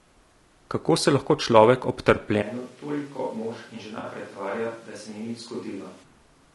Kako se lahko človek ob trpljenju toliko mož in žena pretvarja, da se ni nič zgodilo?